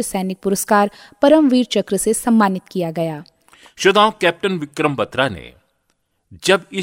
सैनिक पुरस्कार परमवीर चक्र से सम्मानित किया गया श्रोताओं कैप्टन विक्रम बत्रा ने जब